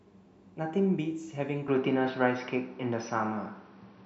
nothing beats having glutinous rice cake in the summer